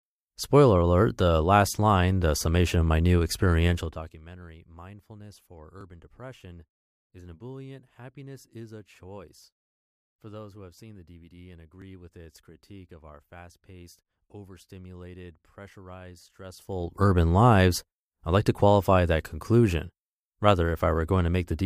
Spoiler alert, the last line, the summation of my new experiential documentary, Mindfulness for Urban Depression, is an ebullient happiness is a choice. For those who have seen the DVD and agree with its critique of our fast paced, overstimulated, pressurized, stressful urban lives, I'd like to qualify that conclusion. Rather, if I were going to make the